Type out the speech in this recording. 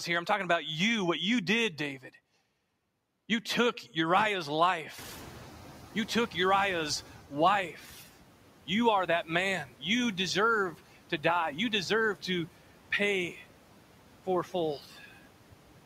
here, I'm talking about you, what you did, David. You took Uriah's life, you took Uriah's wife. You are that man. You deserve to die, you deserve to pay fourfold.